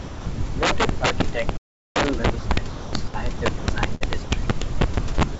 Noted architect Daniel Libeskind was hired to design the district.